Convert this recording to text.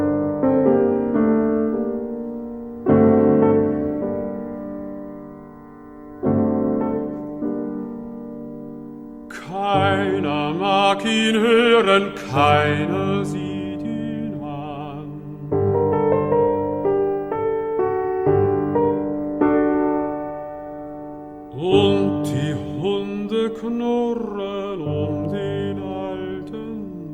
Keiner mag ihn hören, keiner sieht